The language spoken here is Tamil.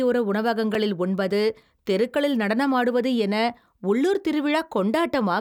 உணவகங்களில் உண்பது, தெருக்களில் நடனமாடுவது என உள்ளூர் திருவிழா கொண்டாட்டமாக